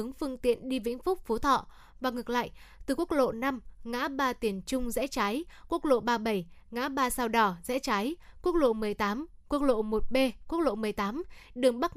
phương tiện đi Vĩnh Phúc Phú Thọ và ngược lại, từ quốc lộ 5 ngã ba Tiền Trung rẽ trái, quốc lộ 37 ngã ba Sao Đỏ rẽ trái, quốc lộ 18, quốc lộ 1B, quốc lộ 18, đường Bắc